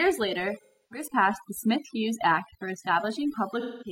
years later, passed the Smith-Hughes Act for establishing public vocational